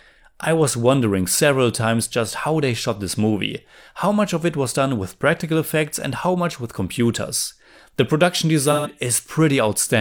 I was wondering several times just how they shot this movie, how much of it was done with practical effects and how much with computers. The production design is pretty outstanding,